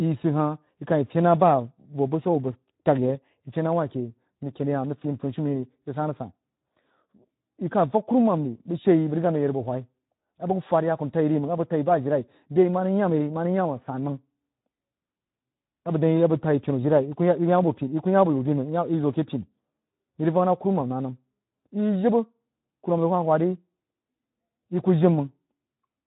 sid hah yi kayi fein na bah voh busau abəg tag yi yi rig feinah wa keh nrig ken re hah nrig fein funishumen yi rig san-san, yi kah wak kurumam ri, bəg shee yi riga mye yək rig buoh hwoi abəg ku fad yakan təd yi ri məng a bəg ku fad yakan təd yi ri məng a bəg təg yi bah yirenai beh a yi marig yam yi marig san məng a bəg təg yi penu grenai ri yi ku yam buoh yaubinu məng yi yam buoh penni erig vak nah kurumam na nəm yi jibbə kurumam zəg hun-hun ri yi ku jim məng